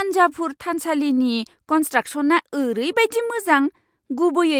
थान्जाभुर थानसालिनि कन्सट्राकस'नआ ओरैबायदि मोजां, गुबैयै